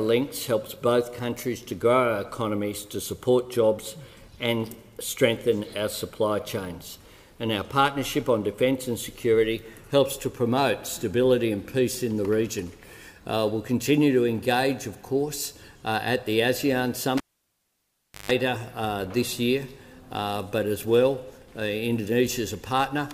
links helps both countries to grow our economies, to support jobs, and strengthen our supply chains. And our partnership on defence and security helps to promote stability and peace in the region uh, we'll continue to engage, of course, uh, at the ASEAN Summit later this year, but as well, Indonesia is a partner